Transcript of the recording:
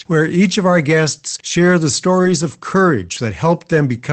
where each of our guests share the stories of courage that helped them become